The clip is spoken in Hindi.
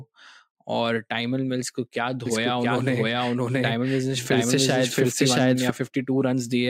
वो और टाइमल मिल्स को क्या धोया उन्होंने टाइमल मिल्स ने फिर से शायद 51 या 52 रन्स दिए